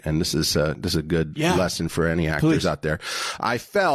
and this is uh this is a good yeah. lesson for any actors Please. out there i fell